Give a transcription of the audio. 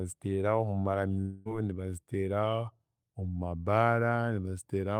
nibaziteera omu maramizo, nibaziteera omu mabaara, nibaziteera